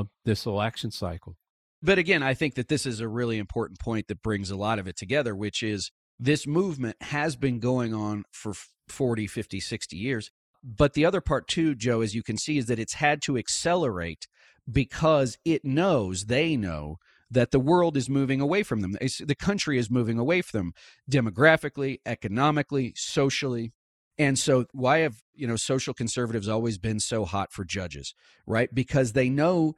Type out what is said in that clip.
this election cycle. But again, I think that this is a really important point that brings a lot of it together, which is this movement has been going on for 40, 50, 60 years. But the other part, too, Joe, as you can see, is that it's had to accelerate because it knows, they know, that the world is moving away from them. the country is moving away from them demographically, economically, socially. And so why have, you know, social conservatives always been so hot for judges, right? Because they know